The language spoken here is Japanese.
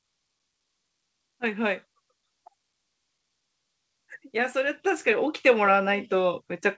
はいはい。いや、それ確かに起きてもらわないとめっちゃ怖い